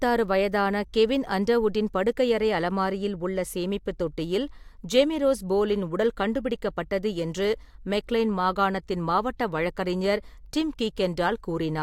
வயதான கெவின் அண்டர்வுட்டின் படுக்கையறை அலமாரியில் உள்ள சேமிப்பு தொட்டியில் ஜேமி ரோஸ் போலின் உடல் கண்டுபிடிக்கப்பட்டது என்று மெக்லைன் மாகாணத்தின் மாவட்ட வழக்கறிஞர் டிம் குய்கெண்டால் கூறினார்.